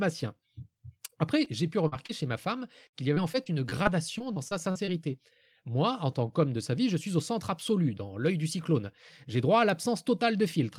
dalmatiens. Après, j'ai pu remarquer chez ma femme qu'il y avait en fait une gradation dans sa sincérité. Moi, en tant qu'homme de sa vie, je suis au centre absolu, dans l'œil du cyclone. J'ai droit à l'absence totale de filtre.